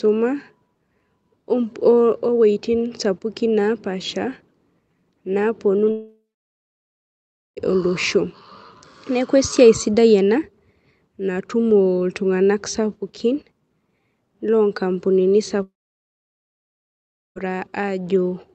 kisuma owoitim sapuki napaasha naponu olosho neaku esiai sidai ena natumo ltunganak sapukin lonkampunini sapukin ainguraa ajo